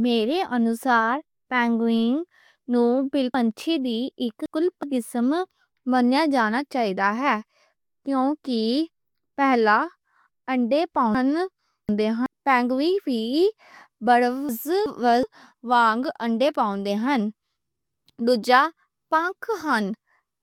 میرے انُسار پینگوئن نوں بالکل پکھی دی اک قسم منیا جانا چاہیدا اے۔ کیونکہ، پہلاں انڈے پوندے ہن، پینگوئن وی بڑواں وجوں انڈے پوندے ہن۔ دوجھا، پکھ ہن،